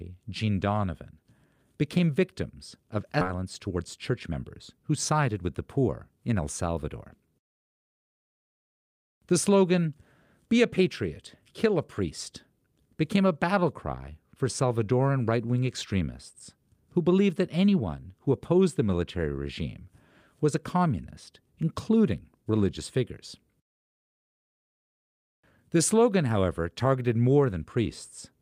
Jean Donovan, became victims of violence towards church members who sided with the poor in El Salvador. The slogan, Be a Patriot, Kill a Priest, became a battle cry for Salvadoran right wing extremists who believed that anyone who opposed the military regime was a communist, including religious figures. The slogan, however, targeted more than priests.